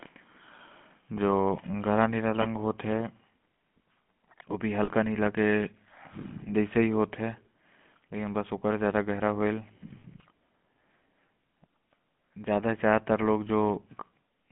जो गहरा नीला रंग हे ओकर भी बहुत महत्व हे जैसे समुद्र के रंग गाढ़ा नीला होल आऊ हमर